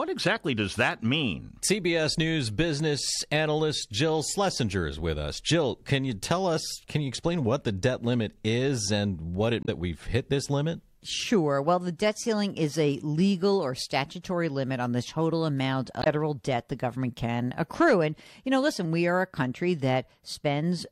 exactly does that mean? CBS News business analyst Jill Schlesinger is with us. Jill, can you tell us, can you explain what the debt limit is and what it that we've hit this limit? Sure. Well, the debt ceiling is a legal or statutory limit on the total amount of federal debt the government can accrue. And, you know, listen, we are a country that spends